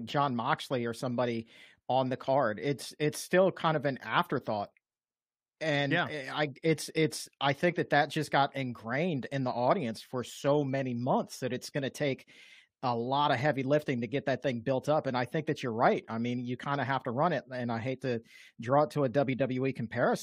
Jon Moxley or somebody on the card, it's it's still kind of an afterthought. And yeah. Eh, I it's it's I think that that just got ingrained in the audience for so many months that it's going to take a lot of heavy lifting to get that thing built up. And I think that you're right. I mean, you kind of have to run it. And I hate to draw it to a WWE comparison,